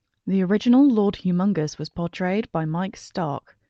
The original Lord Humongous was portrayed by Mike Stark,